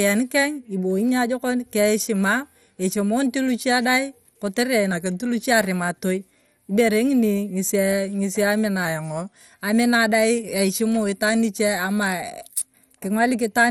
keng ibooi naijokon ka heshima eheshimunit luche dai kotere einakinit luche arimatoi ibere ngini ng'esi eee amina ayong'o. amina dai eishimu itaan niche ama aa king'olik itaan